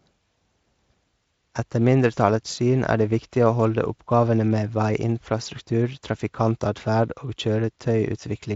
Etter mindretallets syn er det viktig å holde oppgavene med veiinfrastruktur, trafikantadferd og kjøretøyutvikling